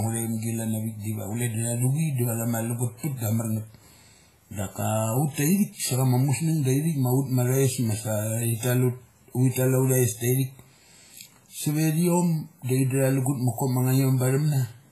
nguthemgi calan avik diva chule da tha thu chi diva thama lagut pet da amar ngeth. Daka ut tai thik sa chama musngang dai thik ma thais mase thi tal ut, uthi tal authis taithik savethiom da itha ag lugut ma koma ngaim batham na.